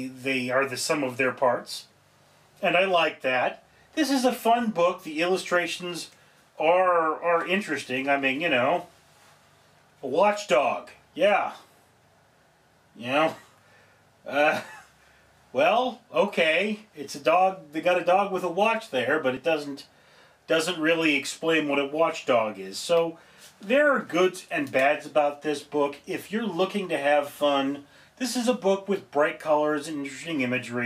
they are the sum of their parts. And I like that. This is a fun book. The illustrations are are interesting. I mean, you know, a watchdog. Yeah. You know, uh, well, okay, it's a dog. They got a dog with a watch there, but it doesn't doesn't really explain what a watchdog is. So there are goods and bads about this book. If you're looking to have fun, this is a book with bright colors and interesting imagery,